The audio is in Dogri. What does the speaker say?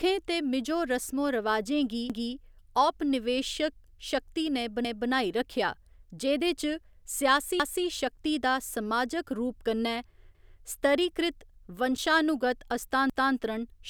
ते मिजो रसमो रिवाजें गी औपनिवेशिक शक्ति ने बनाई रक्खेआ, जेह्‌‌‌दे च सियासी शक्ति दा समाजक रूप कन्नै स्तरीकृत वंशानुगत हस्तांतरण